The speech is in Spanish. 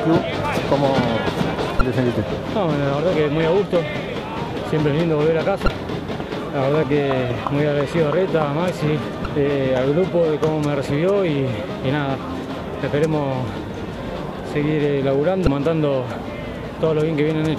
la verdad que muy a gusto, siempre es lindo volver a casa, la verdad que muy agradecido a Reta, a Maxi, eh, al grupo de cómo me recibió y, nada, esperemos seguir eh, laburando remontando todo lo bien que vienen hecho.